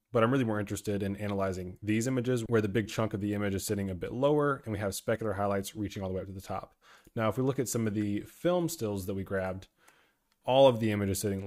but I'm really more interested in analyzing these images where the big chunk of the image is sitting a bit lower and we have specular highlights reaching all the way up to the top. Now, if we look at some of the film stills that we grabbed, all of the image is sitting